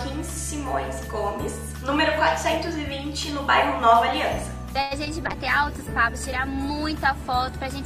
Simões Gomes, número 420, no bairro Nova Aliança pra gente bater altos papos, tirar muita foto, pra gente